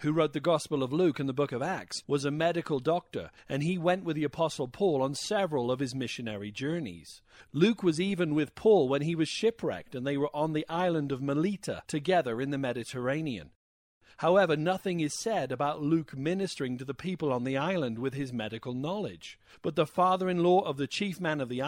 who wrote the Gospel of Luke and the book of Acts, was a medical doctor, and he went with the Apostle Paul on several of his missionary journeys. Luke was even with Paul when he was shipwrecked, and they were on the island of Melita together in the Mediterranean. However, nothing is said about Luke ministering to the people on the island with his medical knowledge. But the father in law of the chief man of the